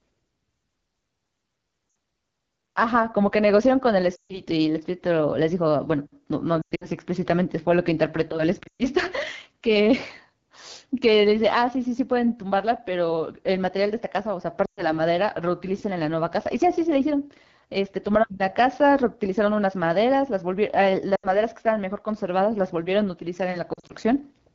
Ajá, como que negociaron con el espíritu y el espíritu les dijo, bueno, no, no les dijo así explícitamente, fue lo que interpretó el espiritista, que Que le dice, ah, sí, sí, sí pueden tumbarla, pero el material de esta casa, o sea, parte madera, reutilicen en la nueva casa. Y sí, así se le hicieron. Este, tomaron la casa, reutilizaron unas maderas, las volvieron, las maderas que estaban mejor conservadas, las volvieron a utilizar en la construcción.